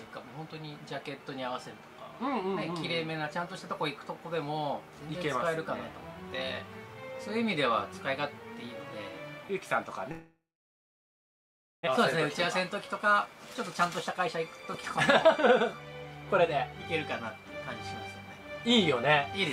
かもう本当にジャケットに合わせるとか、うんうん、うん、きれいめなちゃんとしたとこ行くとこでも全然使えるかなと思って、ね、そういう意味では使い勝手いいのでゆきさんとかわせそうですね打ち合わせの時とかちょっとちゃんとした会社行く時とか これでいけるかなっていう感じしますよねいいよねいいです